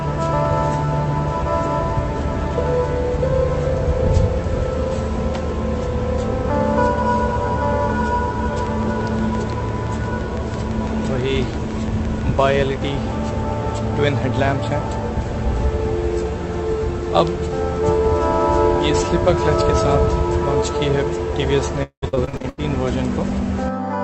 वही bi twin headlamps हैं अब ये स्लिपर क्लच के साथ लॉन्च की है टी ने 2019 वर्जन को